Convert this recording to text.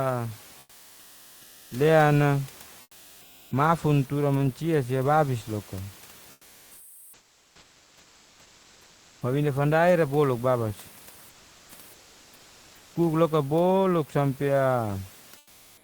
lean a, mafun tura mancia a ababis loka. wawina fanda ira boluk baba si, kukuk loka boluk sampi a